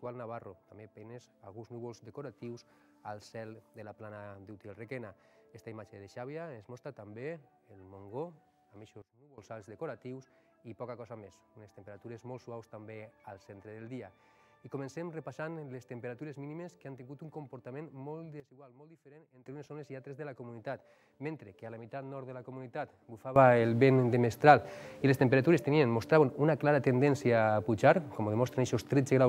Navarro, també apenes alguns núvols de decoratius al cel de la plana d'Utiel-Requena. Aquesta imatge de Xàbia es mostra també el Montgó, amb aquests núvols alts decoratius i poca cosa més, unes temperatures molt suaus també al centre del dia. I comencem repassant les temperatures mínimes que han tingut un comportament molt desigual, molt diferent entre unes zones i altres de la comunitat. Mentre que a la meitat nord de la comunitat bufava el vent de mestral i les temperatures tenien, mostraven una clara tendència a pujar, com ho demostren aquests 13